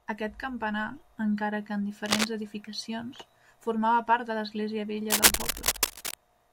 Aquest campanar, encara que en diferents edificacions, formava part de l’església vella del poble.